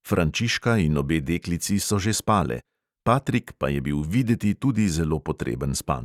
Frančiška in obe deklici so že spale, patrik pa je bil videti tudi zelo potreben spanca.